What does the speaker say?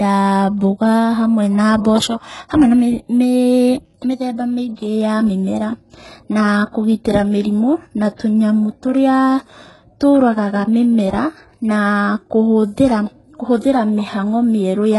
mboga hamwe na mboco, hamwe na mĩthemba mĩingĩ ya mĩmera, na kũgitĩra mĩrimũ na tũnyamũ tũrĩa tũragaga mĩmera na kũhũthĩra mĩhang'o mĩerũ